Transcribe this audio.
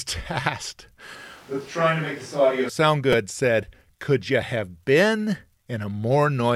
tasked with trying to make this audio sound good, said, Could you have been in a more